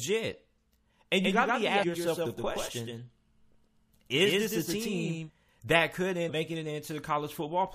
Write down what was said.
legit. And you got to be asking yourself the question is this a team that could end making it into the college football